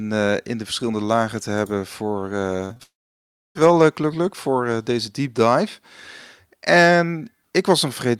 eh, in de verschillende lagen te hebben voor, eh, van Dankjewel, uh, Kluk Kluk, voor deze deep dive. En ik was hem vergeten